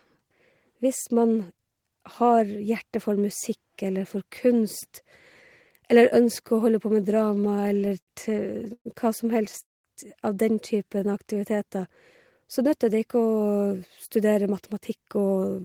Hvis man har hjerte for musikk eller for kunst, eller ønsker å holde på med drama eller te hva som helst av den typen aktiviteter, så nytter det ikke å studere matematikk og